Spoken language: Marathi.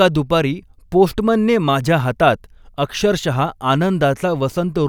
दुपारी पोस्टमनने माझ्या हातात, अक्षरशः आनंदाचा वसंतऋतूच